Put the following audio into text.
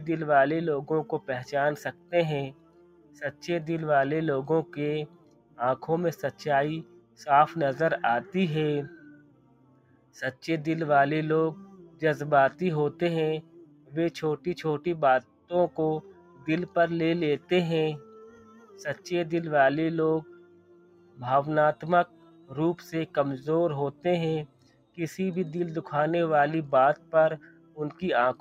दिल वाले लोगों को पहचान सकते हैं सच्चे दिल वाले लोगों के आँखों में सच्चाई साफ नज़र आती है सच्चे दिल वाले लोग जज्बाती होते हैं वे छोटी छोटी बातों को दिल पर ले लेते हैं सच्चे दिल वाले लोग भावनात्मक रूप से कमज़ोर होते हैं किसी भी दिल दुखाने वाली बात पर उनकी आंखों